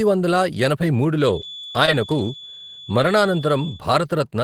వందల ఎనభై మూడులో ఆయనకు మరణానంతరం భారతరత్న